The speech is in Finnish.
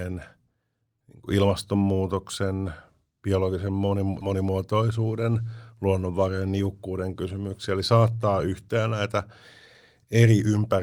niin ilmastonmuutoksen, biologisen monimu- monimuotoisuuden, luonnonvarojen niukkuuden kysymyksiä. Eli saattaa yhteen näitä eri ympäristö-